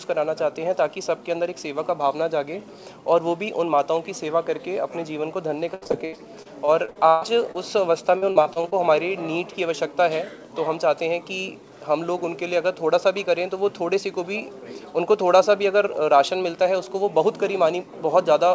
कराना चाहते हैं ताकि सबके अंदर एक सेवा का भावना जागे और वो भी उन माताओं की सेवा करके अपने जीवन को धन्य कर सकें और आज उस अवस्था में उन माताओं को हमारे नीट की आवश्यकता है तो हम चाहते हैं कि हम लोग उनके लिए अगर थोड़ा सा भी करें तो वो थोड़े से को भी उनको थोड़ा सा भी अगर राशन मिलता है उसको वो बहुत करी मानी बहुत ज़्यादा